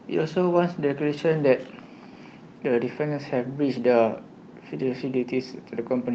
IT also wants declaration that the defendants have breached their fiduciary duties to the company